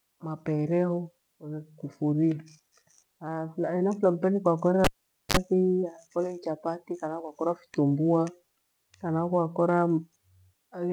mapere. Kole kufurie, hena flampeni, kwakorera maandathi, kole ni chapati kana kwa kokora haghire